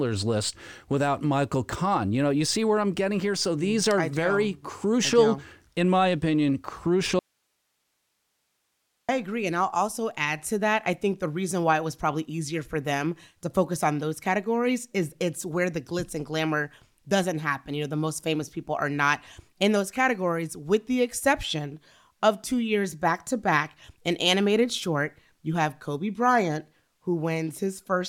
List without Michael Kahn. You know, you see where I'm getting here? So these are very crucial, in my opinion, crucial, agree. And I'll also add to that. I think the reason why it was probably easier for them to focus on those categories is it's where the glitz and glamour doesn't happen. You know, the most famous people are not in those categories, with the exception of two years back to back, an animated short, you have Kobe Bryant, who wins his first